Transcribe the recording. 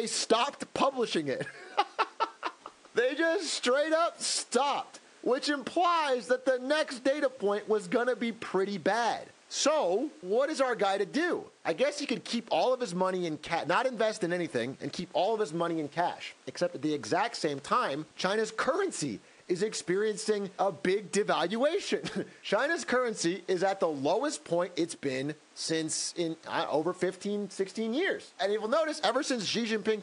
stopped publishing it. they just straight up stopped which implies that the next data point was going to be pretty bad. So, what is our guy to do? I guess he could keep all of his money in cash, not invest in anything, and keep all of his money in cash. Except at the exact same time, China's currency is experiencing a big devaluation. China's currency is at the lowest point it's been since in uh, over 15, 16 years. And you'll notice ever since Xi Jinping